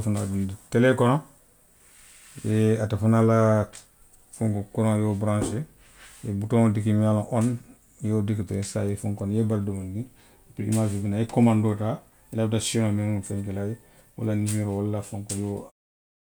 fanaŋ dunndi. telee kono, niŋ, ate fanaŋ l kuraŋo i ye wo baransee, i ye butoŋo diki i ye wo diki doroŋ i se a je fenkoo, niŋ i ye i batu domondiŋ, iimaasoo bi naa, i ye komandoo taa, i lafita seenoo miŋ na niŋ wo funtita, wo la niimeeroo wo la fenkoo i ye wo apiyee doroŋ